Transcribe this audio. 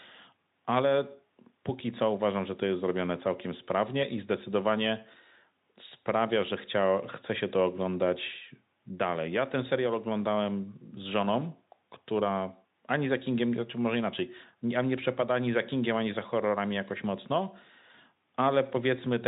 ale póki co uważam, że to jest zrobione całkiem sprawnie i zdecydowanie sprawia, że chcia, chce się to oglądać dalej. Ja ten serial oglądałem z żoną, która ani za Kingiem, czy znaczy może inaczej, nie przepada ani za Kingiem, ani za horrorami jakoś mocno, ale powiedzmy te